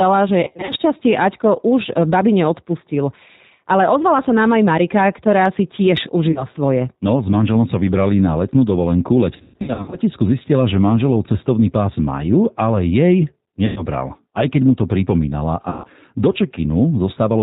dodala, že našťastie Aťko už babine odpustil. Ale ozvala sa nám aj Marika, ktorá si tiež užila svoje. No, s manželom sa vybrali na letnú dovolenku letecky a na letisku zistila, že manželov cestovný pás majú, ale jej nezobral, aj keď mu to pripomínala a do čekinu zostávalo